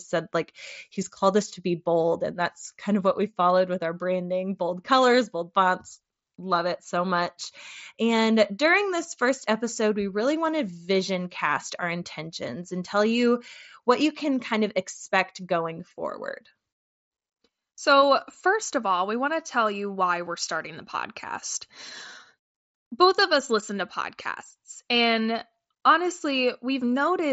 said, like, He's called us to be bold. And that's kind of what we followed with our branding bold colors, bold fonts, love it so much. And during this first episode, we really want to vision cast our intentions and tell you what you can kind of expect going forward. So, first of all, we want to tell you why we're starting the podcast. Both of us listen to podcasts, and honestly, we've noticed